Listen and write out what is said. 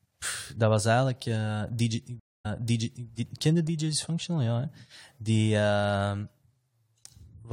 dat was eigenlijk... Uh, eh, DJ, die, kende DJ's Functional? Ja. Die ehm,